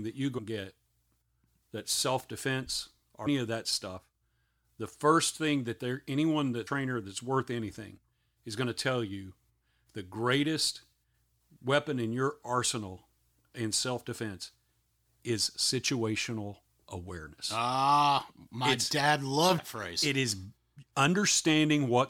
that you go and get that's self defense or any of that stuff, the first thing that there anyone that's trainer that's worth anything is going to tell you the greatest weapon in your arsenal in self defense is situational awareness. Ah, my it's, dad loved that phrase. It is understanding what's